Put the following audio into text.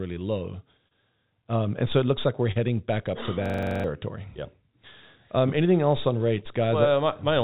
really low um, and so it looks like we're heading back up to that territory yeah um, anything else on rates guys well, my, my